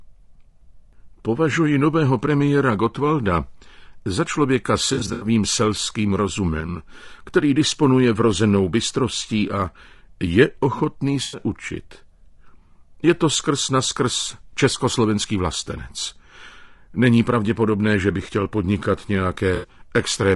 Považuji nového premiéra Gotwalda za člověka se zdravým selským rozumem, který disponuje vrozenou bystrostí a je ochotný učit. Je to skrz na skrz československý vlastenec. Není pravděpodobné, že bych chtěl podnikat nějaké